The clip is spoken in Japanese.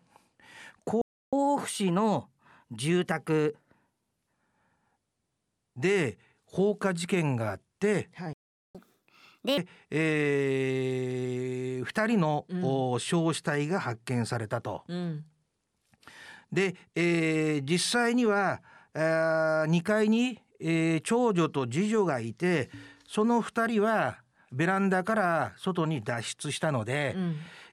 甲府市の住宅で放火事件があって、はい、で、えー、2人の、焼死体が発見されたと。うんで、えー、実際にはあ2階に、えー、長女と次女がいてその2人はベランダから外に脱出したので、うん、